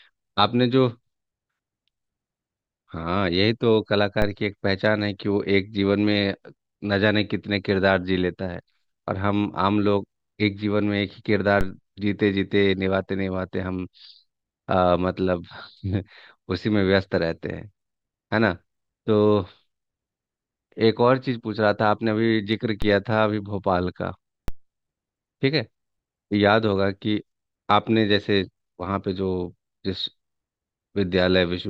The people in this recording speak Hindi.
आपने जो हाँ यही तो कलाकार की एक पहचान है कि वो एक जीवन में न जाने कितने किरदार जी लेता है और हम आम लोग एक जीवन में एक ही किरदार जीते जीते निभाते निभाते हम आ, मतलब उसी में व्यस्त रहते हैं है ना तो एक और चीज पूछ रहा था आपने अभी जिक्र किया था अभी भोपाल का ठीक है याद होगा कि आपने जैसे वहाँ पे जो जिस विद्यालय